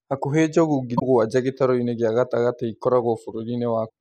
Hakũhi njogu ngiri mũgwanja gĩtaroinĩ gĩa gatagatĩ ikoragwo bũrũri-inĩwa